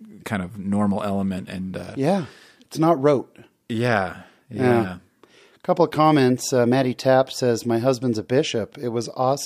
kind of normal element and uh, yeah, it's not rote. Yeah, yeah. yeah. A couple of comments. Uh, Maddie Tapp says, "My husband's a bishop. It was awesome,